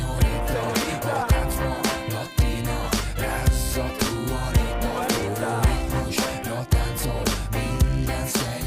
Senorito, Otacmo, Lotino, Razzo, tuo Tuonito, Bush, Rotanzo, Minden,